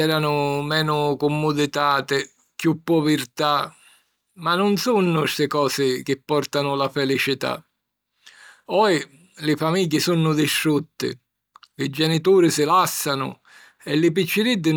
c'èranu menu cummuditati, chiù povirtà, ma nun sunnu sti cosi chi pòrtanu la felicità. Oji li famigghi sunnu distrutti, li genituri si làssanu e li picciriddi